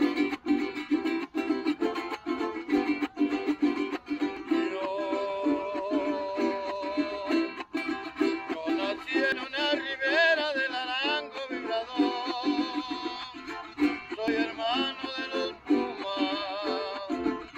yo naci una ribera del arango vibrador, soy hermano de los.